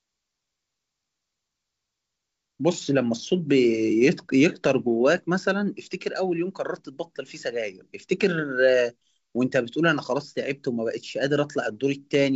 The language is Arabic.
بص لما الصوت بيت- يكتر جواك مثلا افتكر اول يوم قررت تبطل فيه سجاير افتكر آه، وانت بتقول انا خلاص تعبت وما بقتش قادر اطلع الدور التاني